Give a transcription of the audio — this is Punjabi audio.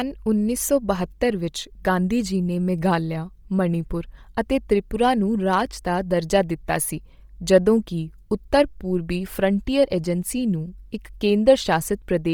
ਉੱਨੀ ਸੌ ਬਹੱਤਰ ਵਿੱਚ ਗਾਂਧੀ ਜੀ ਨੇ ਮੇਘਾਲਿਆ, ਮਣੀਪੁਰ ਅਤੇ ਤ੍ਰਿਪੁਰਾ ਨੂੰ ਰਾਜ ਦਾ ਦਰਜਾ ਦਿੱਤਾ ਸੀ, ਜਦੋਂ ਕੀ ਉੱਤਰ ਪੂਰਬੀ ਫਰੰਟੀਅਰ ਏਜੰਸੀ ਨੂੰ ਇੱਕ ਕੇਂਦਰ ਸ਼ਾਸਿਤ ਪ੍ਰਦੇਸ਼